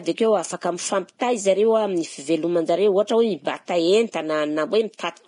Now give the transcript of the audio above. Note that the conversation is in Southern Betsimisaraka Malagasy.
avy akeo an, afaka mifampitaiza reo an amin'ny fiveloman-jareo ohatra hoe mibata entana, na hoe mitatitra